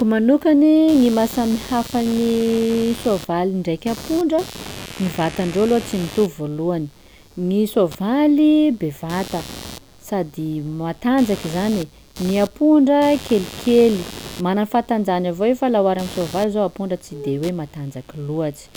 manokany gny mahasamy hafa ny soavaly ndraiky ampondra: ny vatandreo aloha tsy mitovy voalohany, gny soavaly bevata sady matanjaky zany e, gny ampondra kelikely, mana fahatanjahany avao i fa laha ohary amy soavaly zao ampondra tsy de hoe matanjaky loatsy,